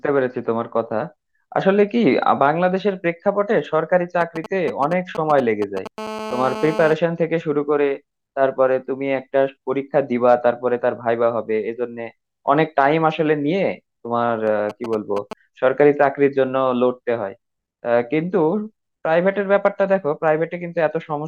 পেরেছি তোমার কথা আসলে কি আ, বাংলাদেশের প্রেক্ষাপটে সরকারি চাকরিতে অনেক সময় লেগে যায় তোমার প্রিপারেশন থেকে শুরু করে তারপরে তুমি একটা পরীক্ষা দিবা তারপরে তার ভাইবা হবে এজন্য অনেক টাইম আসলে নিয়ে তোমার আহ, কি বলবো সরকারি চাকরির জন্য লড়তে হয় আহ, কিন্তু প্রাইভেটের ব্যাপারটা দেখো প্রাইভেটে কিন্তু এত সমস্যা